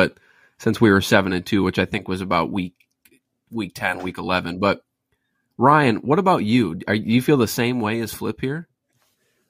but since we were seven and two, which I think was about week week ten, week eleven. But Ryan, what about you? Are, do you feel the same way as Flip here?